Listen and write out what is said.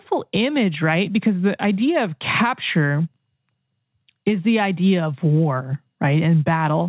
image, right? Because the idea of capture is the idea of war, right? And battle.